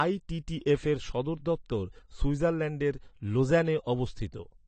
ITTF এর সদর দপ্তর সুইজারল্যাণ্ডের লোজ্যানে অবস্থিত।